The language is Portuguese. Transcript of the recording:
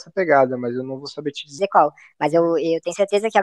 pegada, mas eu não vou saber te dizer qual. Mas eu, eu tenho certeza que